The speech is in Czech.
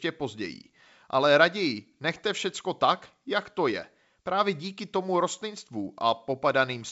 později. Ale raději nechte všecko tak, jak to je. Právě díky tomu rostlinstvu a popadaným